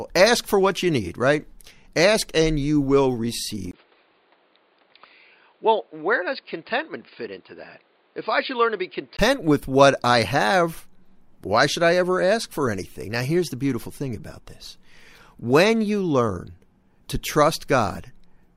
Ask for what you need, right? Ask and you will receive. Well, where does contentment fit into that? If I should learn to be content with what I have, why should I ever ask for anything? Now, here's the beautiful thing about this. When you learn to trust God